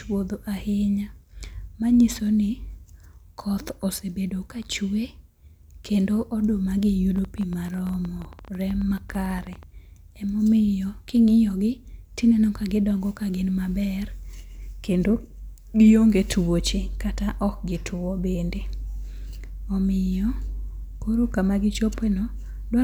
chwodho ahinya. Manyiso ni koth osebedo kachwe kendo odumagi yudo pi maromore makare ,emomiyo king'iyogi tineno ka gidongo ka gin maber kendo gionge tuoche kata ok gituwo bende. Omiyo koro kama gichopoeni